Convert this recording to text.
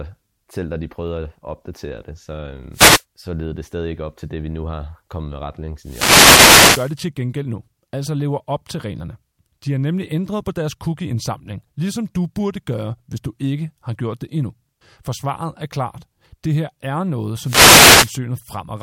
selv da de prøvede at opdatere det, så, øh, så leder det stadig ikke op til det, vi nu har kommet med retningslinjer om. Ikke? Det gør det til gengæld nu. Altså lever op til reglerne. De har nemlig ændret på deres cookie-indsamling, ligesom du burde gøre, hvis du ikke har gjort det endnu. For svaret er klart. Det her er noget, som datatilsynet fremadrettet